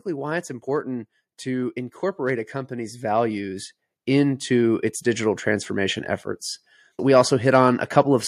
why it's important to incorporate a company's values into its digital transformation efforts. We also hit on a couple of